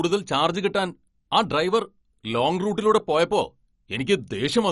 കൂടുതൽ ചാർജ് കിട്ടാൻ ആ ഡ്രൈവർ ലോങ്ങ് റൂട്ടിലൂടെ പോയപ്പോ എനിക്ക് ദേഷ്യം